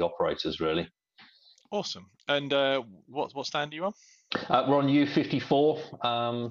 operators really. Awesome. And uh, what what stand are you on? Uh, we're on U54. Um,